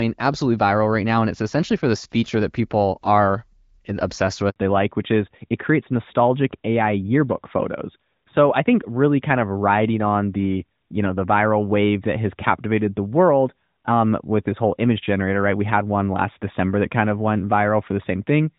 absolutely viral right now. And it's essentially for this feature that people are obsessed with, they like, which is it creates nostalgic AI yearbook photos. So, I think really kind of riding on the you know the viral wave that has captivated the world um, with this whole image generator right we had one last december that kind of went viral for the same thing